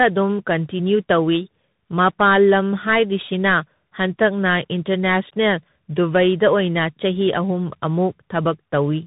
ꯑꯗꯨꯝ ꯀꯟꯇꯤꯅ꯭ꯌꯨ ꯇꯧꯢ, ꯃꯄꯥꯜ ꯂꯝ ꯍꯥꯏꯔꯤꯁꯤꯅ ꯍꯟꯗꯛꯅ ꯏꯟꯇꯔꯅꯦꯁꯅꯦꯜ ꯗꯨꯕꯩꯗ ꯑꯣꯏꯅ ꯆꯍꯤ ꯑꯍꯨꯝ ꯑꯃꯨꯛ ꯊꯕꯛ ꯇꯧꯢ꯫